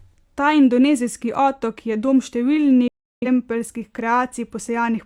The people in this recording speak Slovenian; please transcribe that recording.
Ta indonezijski otok, je dom številnih tempeljskih kreacij, posejanih